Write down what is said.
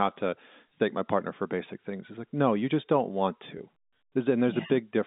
have to thank my partner for basic things. It's like, no, you just don't want to. There's, and there's yeah. a big